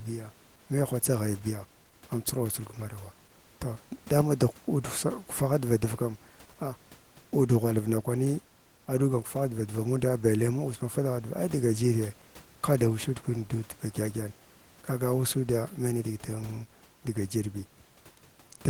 nai hwatsa ghnibiya am chuhurga churg k marawa toh dama dugh ud uɗ faha dva dva kam a uud ghwalv ndakwani aɗug kaghadva dva uuda balle ma ussa magaha dvadv ai dga jijiri kaa da ushug kin duud ba ghəghən ka ga ushuda mainidigi tun dga jiriya